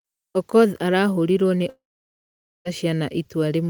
Okoth arahũrirwo nĩ russia na itua